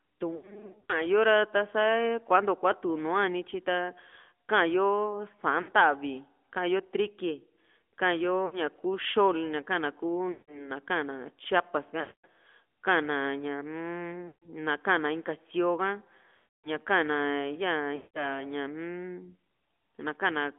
Tu'un ka´an yo ra ta kuantua kuatu nu´a nityi ta ka´yo Sa'an ndavi ka´yo triqui ka´an yo ñaku xool ñaka na kuu na ka´na Chiapas ha kana ñaa-m ñakana inka sioo ha ña kana ya ña mm nakana